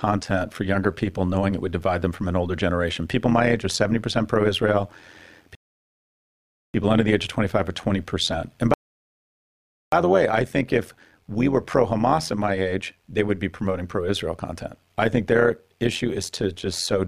content for younger people, knowing it would divide them from an older generation. People my age are 70% pro Israel, people under the age of 25 are 20%. And by the way, I think if we were pro Hamas at my age, they would be promoting pro Israel content. I think they're issue is to just sow